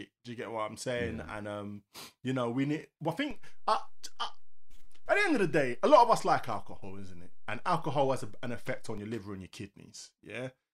Do you get what I'm saying? Yeah. And um, you know, we need. Well, I think uh, uh, at the end of the day, a lot of us like alcohol, isn't it? And alcohol has a, an effect on your liver and your kidneys. Yeah.